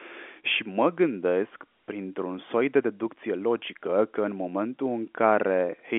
Și mă gândesc, printr-un soi de deducție logică, că în momentul în care hate